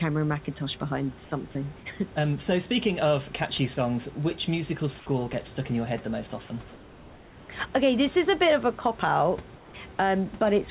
Cameron Mackintosh behind something. um, so, speaking of catchy songs, which musical score gets stuck in your head the most often? Okay, this is a bit of a cop out um, but it's